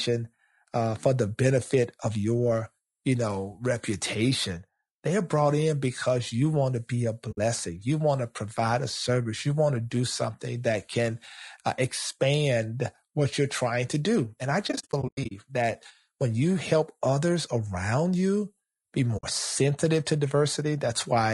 uh, for the benefit of your, you know, reputation they are brought in because you want to be a blessing. You want to provide a service. You want to do something that can uh, expand what you're trying to do. And I just believe that when you help others around you be more sensitive to diversity, that's why